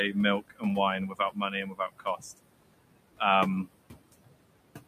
milk and wine without money and without cost. Um,